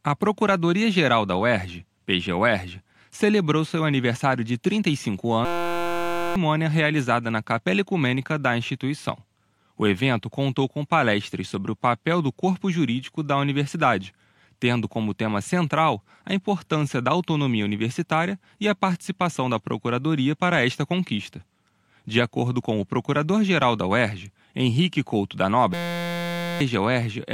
A Procuradoria-Geral da UERJ, PGUERJ, celebrou seu aniversário de 35 anos cerimônia realizada na Capela Ecumênica da instituição. O evento contou com palestras sobre o papel do corpo jurídico da universidade, tendo como tema central a importância da autonomia universitária e a participação da Procuradoria para esta conquista. De acordo com o Procurador-Geral da UERJ, Henrique Couto da Nóbrega, PGUERJ é